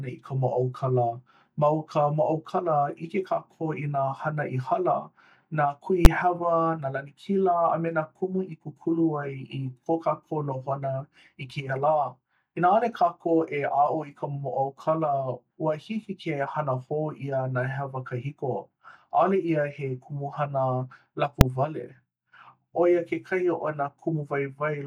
i ka moʻaukala ma o ka moʻaukala, ʻike kākou i nā hana i hala, nā kuhihewa nā lanakila, a me nā kumu i kūkulu ai i ko kākou nohona i kēia lā inā ʻaʻole kākou e aʻo i ka moʻaukala ua hiki ke hana hou ʻia nā hewa kahiko ʻaʻale ia he kumuhana lapuwale ʻo ia kekahi o nā kumu waiwai